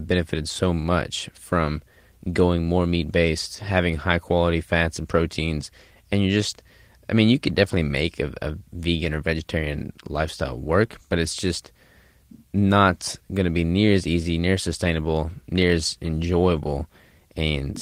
benefited so much from going more meat based, having high quality fats and proteins, and you just I mean, you could definitely make a, a vegan or vegetarian lifestyle work, but it's just not going to be near as easy, near as sustainable, near as enjoyable. And